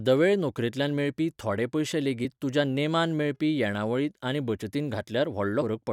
अर्दवेळ नोकरेंतल्यान मेळपी थोडे पयशेलेगीत तुज्या नेमान मेळपी येणावळींत आनी बचतींत घातल्यार व्हडलो फरक